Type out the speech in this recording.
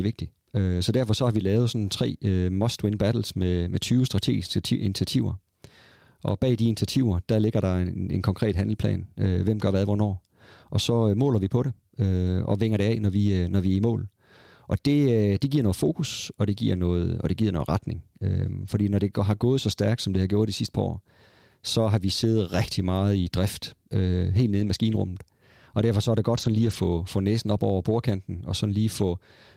vigtigt. Øh, så derfor så har vi lavet sådan tre øh, must-win battles med, med 20 strategiske initiativer. Og bag de initiativer, der ligger der en, en konkret handelplan. Øh, hvem gør hvad, hvornår. Og så øh, måler vi på det øh, og vinger det af, når vi, øh, når vi er i mål. Og det, øh, det giver noget fokus, og det giver noget, og det giver noget retning. Øh, fordi når det har gået så stærkt, som det har gjort de sidste par år, så har vi siddet rigtig meget i drift, øh, helt nede i maskinrummet. Og derfor så er det godt sådan lige at få, få næsen op over bordkanten, og sådan lige få,